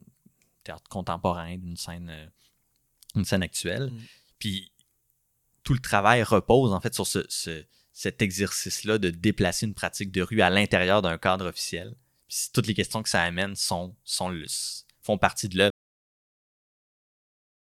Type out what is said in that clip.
contemporain, d'une scène, euh, une scène actuelle. Mmh. Puis tout le travail repose en fait sur ce cet exercice-là de déplacer une pratique de rue à l'intérieur d'un cadre officiel. Puis toutes les questions que ça amène sont, sont font partie de l'œuvre